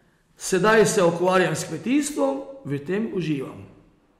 Sedaj se ukvarjam s kmetijstvom, v tem uživam.